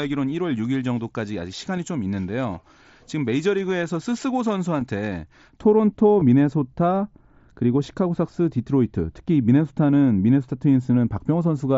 알기로는 1월 6일 정도까지 아직 시간이 좀 있는데요. 지금 메이저리그에서 스스고 선수한테 토론토, 미네소타, 그리고 시카고 삭스, 디트로이트, 특히 미네소타는 미네소타 트윈스는 박병호 선수가